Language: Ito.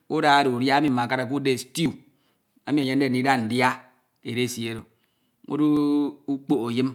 udade udia emi mbakara ekuudde stew emi eyanda ndida ncha edesi, okpo eyim